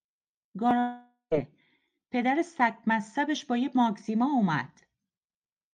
گارانتی چیه؟ پدر سگ مصبش با یه ماگزیما اومد